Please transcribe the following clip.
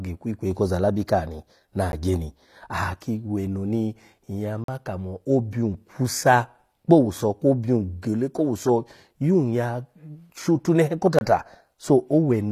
gekwu ikweyi ko ozalabi kaha ni naha gye ni, aha ki weno ni nyya ma kamo obyun kusa kpo owuso kwo byun gole ko owuso yun ya shotunehe kotata. so weno,